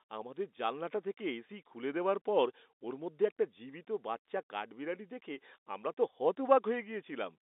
আমাদের জানালাটা থেকে এসি খুলে দেওয়ার পর ওর মধ্যে একটা জীবিত বাচ্চা কাঠবিড়ালি দেখে আমরা হতবাক হয়ে গেছিলাম!